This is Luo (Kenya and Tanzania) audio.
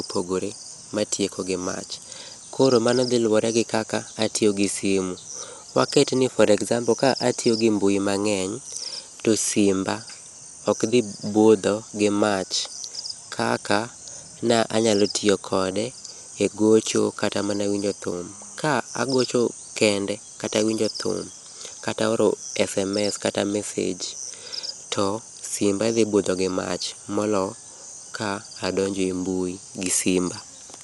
opogore matieko gimach, koro mano dhi luwore gi kaka atiyo gi simu. Waket ni for example ka atiyo gi mbui mang'eny, to simba okdhi budho gi mach kaka na anyalo tiyo kode e gocho kata mana winjo thum. Ka agocho kende, kata winjo thum kato oro SMS, kata message, to simba dhi budho gi mach molo ka adonjo e mbui gi simba.